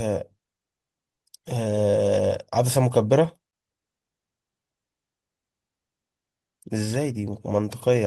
آه... عدسة مكبرة ازاي دي منطقية